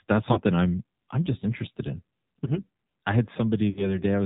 that's something I'm I'm just interested in. Mm-hmm. I had somebody day. I was